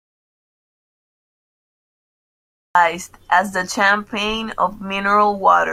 advertised as the Champagne of mineral water.